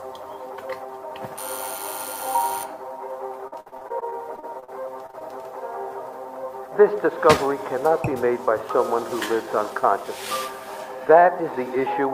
This discovery cannot be made by someone who lives unconscious. That is the issue